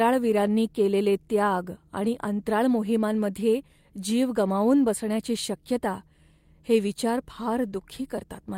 अंतराळवीरांनी केलेले त्याग आणि अंतराळ मोहिमांमध्ये जीव गमावून बसण्याची शक्यता हे विचार फार दुःखी करतात